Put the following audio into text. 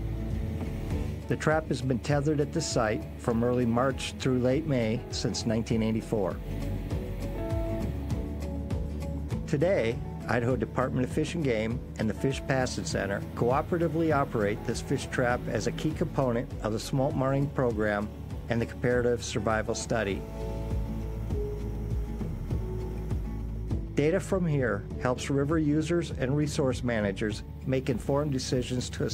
The trap has been tethered at this site from early March through late May since 1984. Today, Idaho Department of Fish and Game, and the Fish Passage Center cooperatively operate this fish trap as a key component of the smolt monitoring program and the comparative survival study. Data from here helps river users and resource managers make informed decisions to